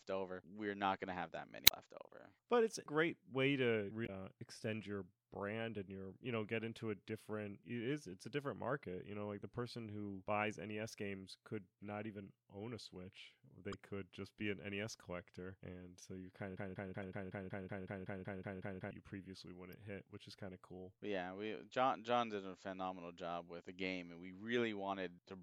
over. We're not going to have that many left over. But it's a great way to uh, extend your brand and you're you know get into a different it is it's a different market you know like the person who buys nes games could not even own a switch they could just be an nes collector and so you're kind of you previously wouldn't hit which is kind of cool yeah we john john did a phenomenal job with the game and we really wanted to